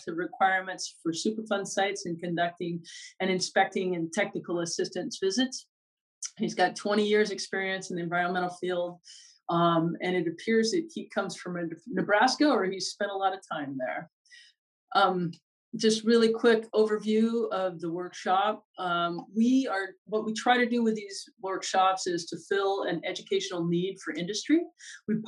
requirements for Superfund sites, and conducting and inspecting and technical assistance visits. He's got 20 years experience in the environmental field. Um, and it appears that he comes from Nebraska or he spent a lot of time there. Um, just really quick overview of the workshop. Um, we are, what we try to do with these workshops is to fill an educational need for industry. We